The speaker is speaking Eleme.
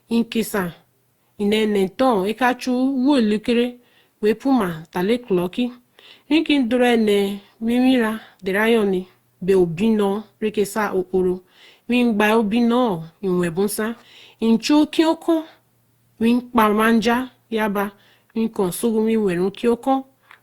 imkezsa nnɛ ntɔɔ ɛkachu ewo lekere puma taale kɔlɔki. riki mdorɛ nɛɛ winwi ra dera yɔni beo binɔɔ rɛke saa o'oro. nwi gbaiobinɔɔ mnnwɛ bo ñsã. im chuo kiɔkɔ nwi mkpama nja yaba nwi nkɔ msogu wi nnwɛru oki ɔkɔ